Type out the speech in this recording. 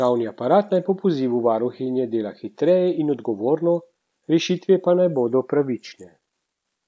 Državni aparat naj po pozivu varuhinje dela hitreje in odgovorno, rešitve pa naj bodo pravične.